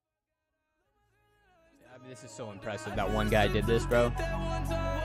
I mean, this is so impressive that one guy did this, bro.